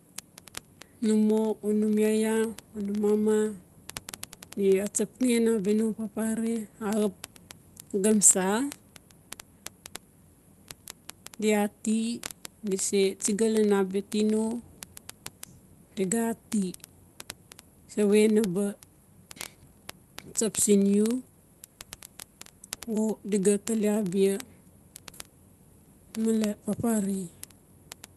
num mo o num yaya o num mama di atsap ngen abia no papare axap gomsa di ati dise tsiga lan abia tino diga ati sawe naba tsap siin u o diga tali abia male papare.